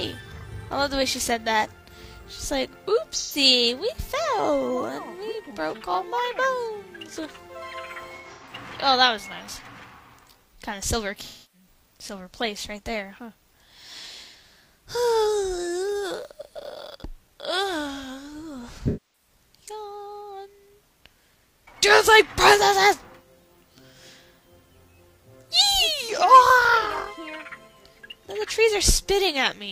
I love the way she said that. She's like, oopsie, we fell, and we broke all my bones. Oh, that was nice. Kind of silver silver place right there, huh? Yawn. Just like princesses! trees are spitting at